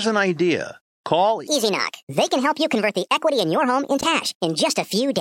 an idea. Call EasyKnock. They can help you convert the equity in your home into cash in just a few